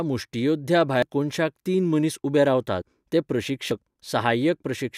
मुश्टीयोद्धया भायर कोनशाक तीन मनीस उबे रावतात, ते प्रशिक्षक, सहाय्यक प्रशिक्षक